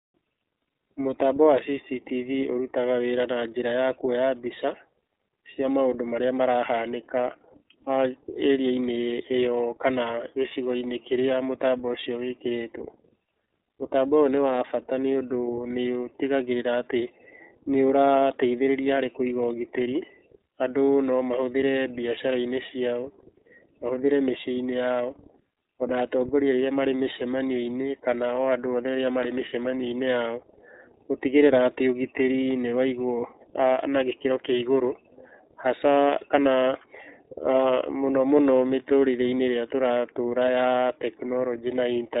Mũtambo wa CCTV ũrutaga wĩra na njĩra ya kuoya mbica cia maũndũ marĩa marahanĩka ĩria-inĩ ĩyo kaga gĩcigo-inĩ kĩrĩa mũtambo ũcio wĩkĩrĩtũo. Mũtambo ũyũ nĩ wa bata nĩũndũ nĩũtigagĩrĩra atĩ nĩũrateithĩrĩria harĩ kũiga ũgitĩri. Andũ no mahũthĩre mbiacara-inĩ ciao, mahũthĩre mĩciĩ-inĩ yao, ona atongoria rĩrĩa marĩ mĩcemanio-inĩ kana andũ othe rĩrĩa marĩ mĩcemanio-inĩ yao, gũtigĩrĩra atĩ ũgitĩrĩ nĩwaigwo na gĩkĩro kĩa igũrũ, haca kana mũno mũno mĩtũrĩre-inĩ ĩrĩa tũratũra ya tekinoronjĩ na